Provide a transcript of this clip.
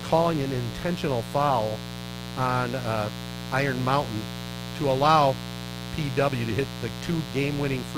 calling an intentional foul on uh, Iron Mountain to allow PW to hit the two game winning free